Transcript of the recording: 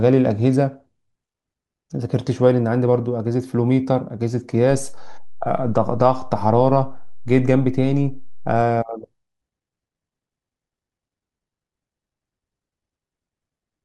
الاجهزه ذاكرت شويه لان عندي برضو اجهزه فلوميتر اجهزه قياس آه، ضغ- ضغط حراره جيت جنب تاني